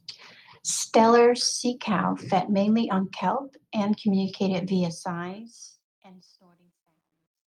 Steller's sea cow fed mainly on kelp, and communicated via sighs and snorting sounds.